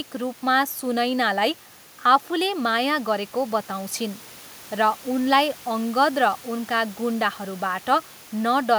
रूपमा सुनैनालाई आफूले माया गरेको बताउँछिन् र उनलाई अङ्गद र उनका गुन्डाहरूबाट